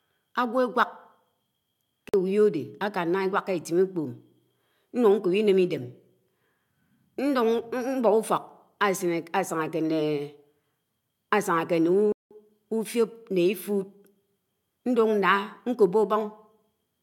àgwo̱ ewak ḱe ùyo̱ àde èkan ńah éwak ke ètim èkpo̱ínun ńko̱p ínem ìdem nlung ùfak àsanàkè nnè ufúo̱p n̄e ifud, nn̄an, n̄ko̱bo̱ abọng